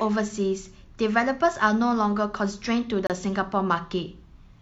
overseas developers are no longer constrained to the Singapore market